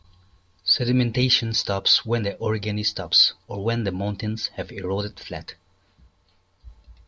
Sedimentation stops when the orogeny stops, or when the mountains have eroded flat.